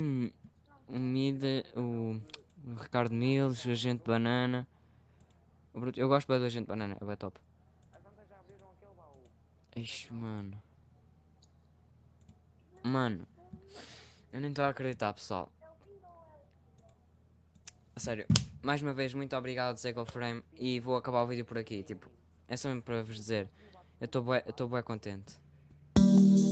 O Mida. O, o Ricardo Mills, o Agente Banana. O Brutus. Eu gosto bem do Agente Banana, é bem top. Ixi, mano. Mano. Eu nem estou a acreditar, pessoal. A sério, mais uma vez, muito obrigado, Zegal Frame. E vou acabar o vídeo por aqui. Tipo, é só mesmo para vos dizer. Eu estou bem contente.